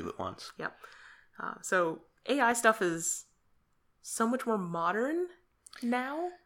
do it once. Yep. Uh, so AI stuff is so much more modern now.